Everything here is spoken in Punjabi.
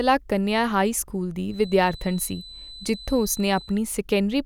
ਕੰਨਿਆ ਹਾਈ ਸਕੂਲ ਦੀ ਵਿਦਿਆਰਥਣ ਸੀ, ਜਿੱਥੋਂ ਉਸਨੇ ਆਪਣੀ ਸੈਕੰਡਰੀ